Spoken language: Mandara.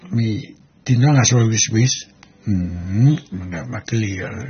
Mi tine a ngas vor ve ves ves umm manga m akelei are